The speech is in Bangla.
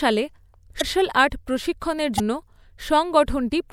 সালে মার্শাল আর্ট প্রশিক্ষণের জন্য সংগঠনটি